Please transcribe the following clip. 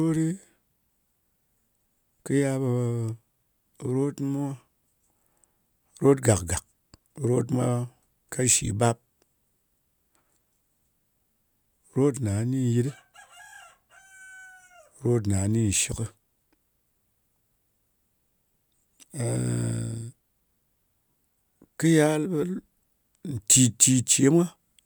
rot ɗɨ kɨ yal ɓe rot mwa, rot gàk gàk. Rot mwa kashi bap. Ro ne gah ni nyit ɗɨ, kɨ rot ne gha ni nshɨkɨ. kɨ yal ɓe ntì ntì ce mwa